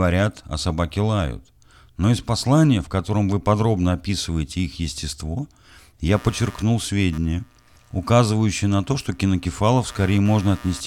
говорят, а собаки лают. Но из послания, в котором вы подробно описываете их естество, я подчеркнул сведения – указывающие на то, что кинокефалов скорее можно отнести